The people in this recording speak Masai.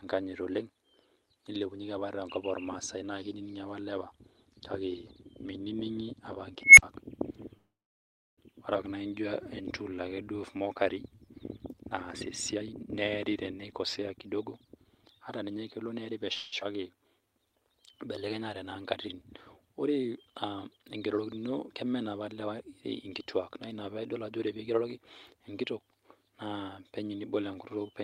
enkanyit oleng tenkop ormasai naa kiningi apa elewa kake miningi apa nkituak ore naijio apa entool ake of mokoafi naas esiai neere tenikosea kidogo ata ninye kelo niari pesho kake eibelekenye naa nkatitin ore enkirorokino kemen apa elewa nkituak naa ena piidol oree pee kiroroki enkitok naa penyo nibol enkutuk